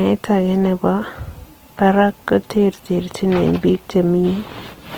agee nepoo paraak koterterchiin eng piik chemii eng